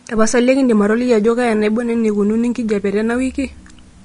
tapasali ekindim atoliki ajo kaa enaibon eneikununo enkijiape tenawiki